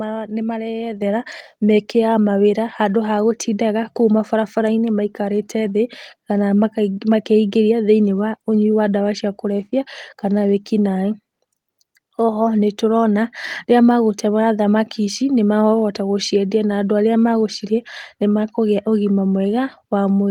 nĩmareyethera mĩeke ya mawĩra handũ ha gũtindaga kũu mabarabara-inĩ maikarĩte thĩ, kana makeingĩria thĩiniĩ wa ndawa cia kurebya, kana wĩkinaĩ , oho nĩtũrona rĩrĩa magũtega thamaki ici nĩmagũciendia na andũ arĩa magũcirĩa , nĩmakũgĩa na ũgima mwega wa